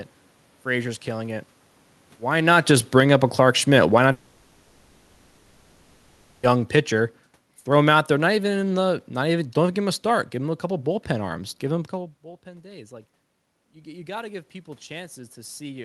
it, Frazier's killing it. Why not just bring up a Clark Schmidt? Why not young pitcher? Throw him out there. Not even in the. Not even. Don't give him a start. Give him a couple bullpen arms. Give him a couple bullpen days. Like you, you got to give people chances to see